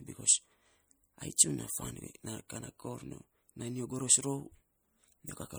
bicos ai tsun na fan ge pana kour nainy nyo goros rou, nyo kakaa